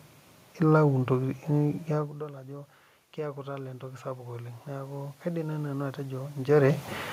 eladuo ntokitin keeku etala entoki sapuk oleng neeku kaidim naaji nanu atejo